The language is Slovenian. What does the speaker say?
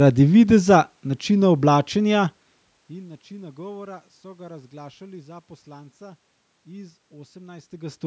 Zaradi videza, načina oblačenja in načina govora so ga razglašali za poslanca iz osemnajstega